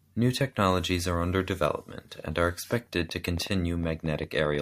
New technologies are under development and are expected to continue magnetic areal